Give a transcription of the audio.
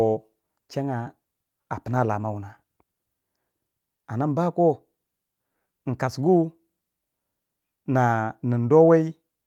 chagya a pina lamo wuna anda imba ko in kasugu na nin duwowe,